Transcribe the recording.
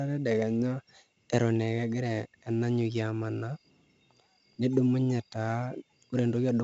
tedekenya egira enanyokie amanaa nidumunye taa ore entoki